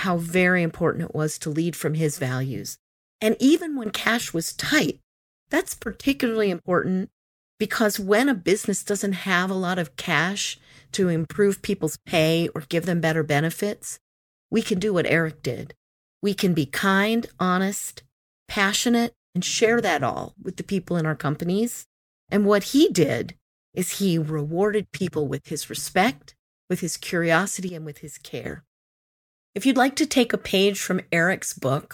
how very important it was to lead from his values. And even when cash was tight, that's particularly important because when a business doesn't have a lot of cash to improve people's pay or give them better benefits, we can do what Eric did. We can be kind, honest, passionate, and share that all with the people in our companies. And what he did is he rewarded people with his respect with his curiosity, and with his care. If you'd like to take a page from Eric's book